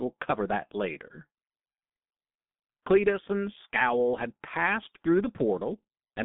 We'll cover that later. Cletus and Scowl had passed through the portal and